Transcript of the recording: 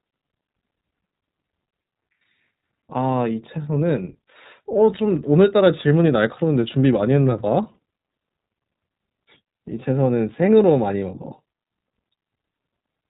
아, 이 채소는 어, 좀 오늘따라 질문이 날카로운데 준비 많이 했나 봐. 이 채소는 생으로 많이 먹어.